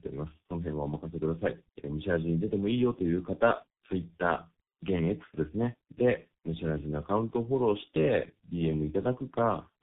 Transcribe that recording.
ております。その辺はお任せください。えむしゃらじに出てもいいよという方、Twitter、現 X ですね。で、ムシャラジのアカウントをフォローして DM いただくか、